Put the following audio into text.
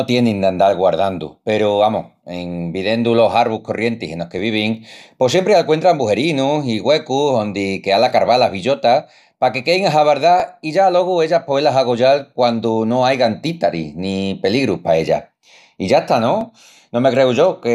tienin d'andal guardandu peru, amus, en videndu los arvus corrientis enos que vivin, pos siempri alcuentran bujerinus i güecus ondi queal acarvás las billotas paque quein axabardás i ya alogu ellas poé-las agollal quandu no aigan títaris ni peligru pa ella. I yasta, no? No me creu yo que